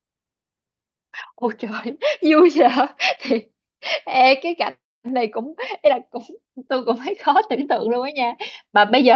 ôi trời vui vậy Ê, cái cảnh này cũng ý là cũng tôi cũng thấy khó tưởng tượng luôn á nha mà bây giờ